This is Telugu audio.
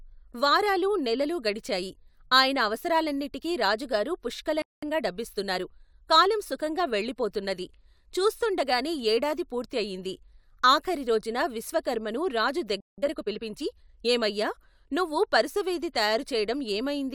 వారాలు నెలలు గడిచాయి, ఆయన అవసరాలన్నిటికీ రాజుగారు పుష్కలంగా డబ్బిస్తున్నారు, కాలం సుఖంగా వెళ్ళిపోతున్నది, చూస్తుండగానే ఏడాది పూర్తి అయింది, ఆఖరిరోజున విశ్వకర్మను రాజు దగ్గరకు పిలిపించి ఏమయ్యా, నువ్వు పరుసవేది తయారు చేయటం ఏమయింది,